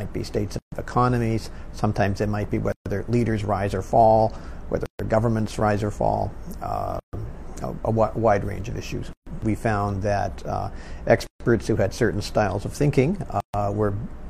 be states of economies, sometimes they might be whether leaders rise or fall, whether governments rise or fall. Um, a, a, wide range of issues. We found that uh, experts who had certain styles of thinking uh, were